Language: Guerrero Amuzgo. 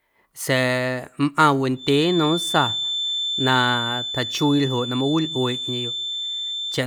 sa̱a̱ mꞌaⁿ wendyee nnom asaa na tjachuiiꞌ ljoꞌ na mawilꞌueeꞌñeyoꞌ chaꞌ